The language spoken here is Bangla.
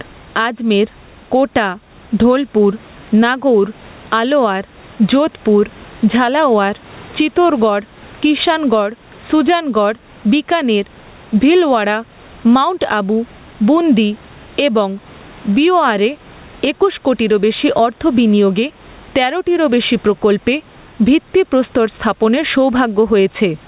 আজমের, কোটা, ঢোলপুর, নাগৌর, আলোয়ার, যোধপুর, ঝালাওয়ার, চিতোরগড়, কিষাণগড়, সুজানগড়, বিকানের, ভীলওয়াড়া, মাউন্ট আবু, বুন্দি এবং বীওয়ারে একুশ কোটিরও বেশি অর্থ বিনিয়োগে তেরোটিরও বেশি প্রকল্পে ভিত্তিপ্রস্তর স্থাপনের সৌভাগ্য হয়েছে।